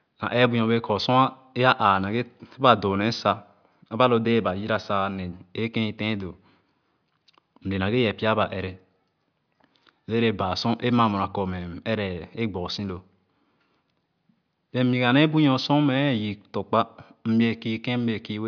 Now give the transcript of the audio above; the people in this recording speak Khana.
na eebu norbe kor aa nage sor ba doo nee sa aba lo dee ba yira sa nenee sa ẽẽ kin i teb do mle nage yeeb pya ba ere ere yiba sor ee maa mue korme ere a gborso lo ee nyigea nee bunɔɔ sor me yii tɔ̃kpa mbee kii ken mbee kii wee